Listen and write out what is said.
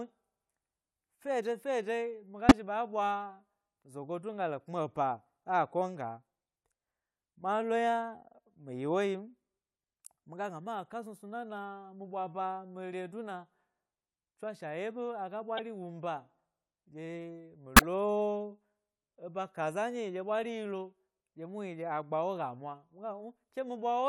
fyede fyede miga zhi ɓa ɓwa zogo du mi gale kpmi epa e akwanga ma lo yna mi yi wo yim, mi ga gna ma ka snu snu nana mi ɓwa ba mi re duna tswashe yeɓo aga ɓwari wumi ba gye-mi lo eba ka za nyi gye ɓwari yilo dye muhni agba wo ga mwa miga mni ke mi ɓwa ewo